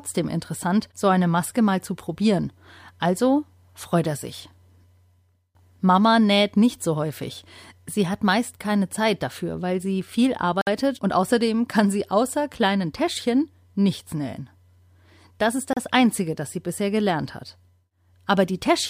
trotzdem interessant, so eine Maske mal zu probieren. Also freut er sich. Mama näht nicht so häufig sie hat meist keine Zeit dafür, weil sie viel arbeitet und außerdem kann sie außer kleinen Täschchen nichts nähen. Das ist das Einzige, das sie bisher gelernt hat. Aber die Täschchen